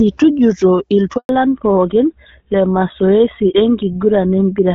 olly tujuto iltualan pooki lemasoesi enkiguran empira